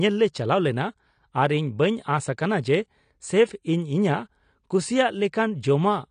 ᱞᱮ ᱪᱟᱞᱟᱣ ᱞᱮᱱᱟ ᱟᱨ ᱤᱧ ᱵᱟᱹᱧ ᱟᱥ ᱟᱠᱟᱱᱟ ᱡᱮ ᱥᱮᱯᱷ ᱤᱧ ᱤᱧᱟᱹᱜ ᱠᱩᱥᱤᱭᱟᱜ ᱞᱮᱠᱟᱱ ᱡᱚᱢᱟᱜ